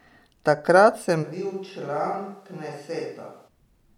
Takrat sem bil član kneseta.